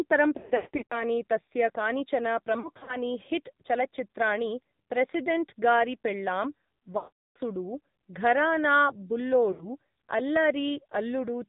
प्रदर्शितानि तस्य कानिचन प्रमुखानि हिट् चलच्चित्राणि प्रेसिडेण्ट् गारि पेळ्ळाम्, वारसुडु, घराना बुल्लोडु, अल्लरि अल्लुडु